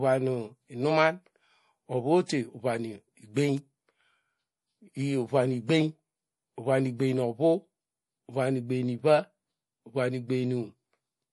uva nu inuman ovu ote uvanu igbein iyoo uva nu igbem uvanu egban na ova uvanuigbem na iva nu egbenu